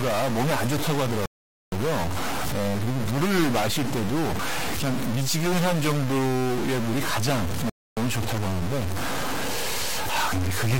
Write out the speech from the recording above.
몸에 안 좋다고 하더라고요. 예, 그리고 물을 마실 때도 그냥 미지근한 정도의 물이 가장 몸에 좋다고 하는데 아 근데 그게